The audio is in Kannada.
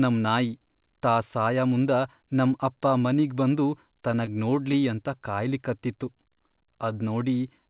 ನಮ್ ನಾಯಿ ತಾ ಸಾಯಮುಂದ ನಮ್ ಅಪ್ಪಾ ಮನಿಗ್ ಬಂದು ತನಗ್ ನೋಡ್ಲಿ ಅಂತ ಕಾಯ್ಲಿಕತ್ತಿತ್ತು, ಅದ್ನೋಡಿ